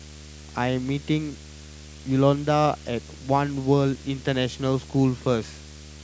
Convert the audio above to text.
I am meeting Yolonda at One World International School first